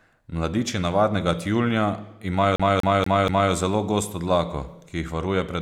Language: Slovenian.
Mladiči navadnega tjulnja imajo zelo gosto dlako, ki jih varuje pred